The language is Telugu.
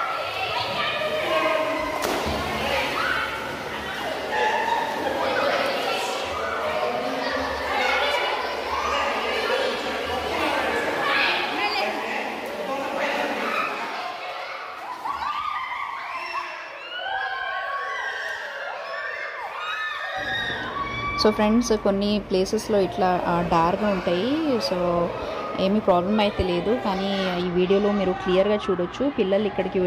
సో ఫ్రెండ్స్ కొన్ని ప్లేసెస్లో ఇట్లా డార్క్గా ఉంటాయి సో ఏమీ ప్రాబ్లం అయితే లేదు కానీ ఈ వీడియోలో మీరు క్లియర్గా చూడొచ్చు పిల్లలు ఇక్కడికి